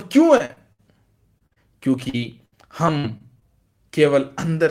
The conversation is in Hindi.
क्यों है क्योंकि हम केवल अंदर